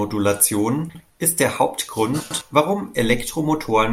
Pulsweitenmodulation ist der Hauptgrund, warum Elektromotoren